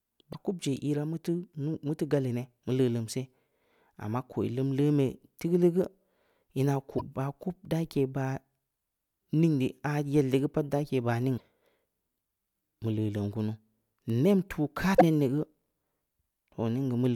kub je iira, mu-mu ti galeu ne, mu leuleum seh, amma koi leumleun be yii tigeuleu geu, inaa ko baah kub dakeh baah ning di, aah yel di geu pat dakeh baa ning, mu leuleum kunu. Nem tuuh kaa nen ni geu toh ning geu mu